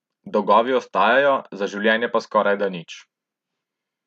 Dolgovi ostajajo, za življenje pa skorajda nič.